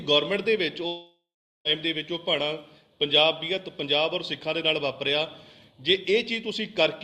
government ਦੇ ਵਿੱਚ ਉਹ ਟਾਈਮ ਦੇ ਵਿੱਚ ਉਹ ਭਾਣਾ ਪੰਜਾਬੀਅਤ ਪੰਜਾਬ ਔਰ ਸਿੱਖਾਂ ਦੇ ਨਾਲ ਵਾਪਰਿਆ ਜੇ ਇਹ ਚੀਜ਼ ਤੁਸੀਂ ਕਰਕੇ